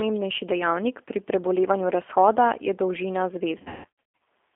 najpomembnejši dejavnik pri prebolevanju razhoda je dolžina zveze.